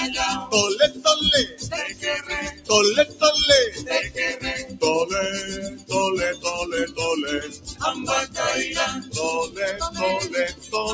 Tole, Tole, Tole, Tole, Tole, Tole, Tole, Tole, tole, Tole, Tole, Tole,